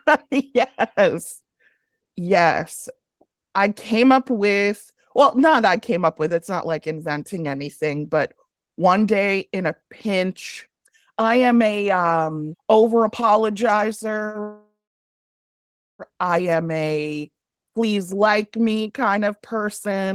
yes. Yes. I came up with, well, not I came up with, it's not like inventing anything, but one day in a pinch. I am a um, over apologizer. I am a please like me kind of person.